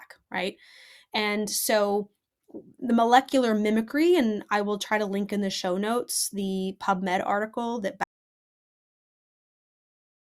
right? And so the molecular mimicry, and I will try to link in the show notes the PubMed article that